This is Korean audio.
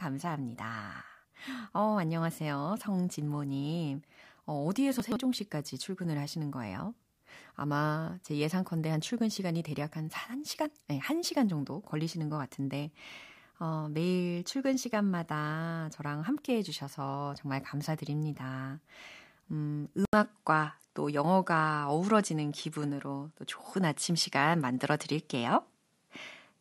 감사합니다. 어, 안녕하세요. 성진모님. 어, 어디에서 세종시까지 출근을 하시는 거예요? 아마 제 예상컨대 한 출근 시간이 대략 한 1시간? 네, 1시간 정도 걸리시는 것 같은데, 어, 매일 출근 시간마다 저랑 함께 해주셔서 정말 감사드립니다. 음, 음악과 또 영어가 어우러지는 기분으로 또 좋은 아침 시간 만들어 드릴게요.